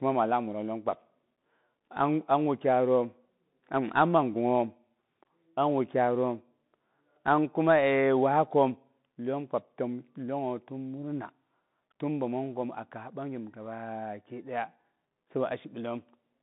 kuma ma yar muyang lyong kpab an a wukyaiyoon a ma gungngoom man wualyaiyom an kuma waasgom lyong kpab təm lyonglom tin murna tun bəomongngoom akaas a bagyoom gabaki daya sai a shibilom,